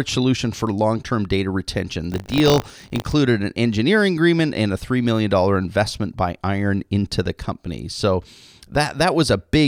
solution for long term data retention. The deal included an engineering agreement and a $3 million investment by Iron into the company. So, that that was a big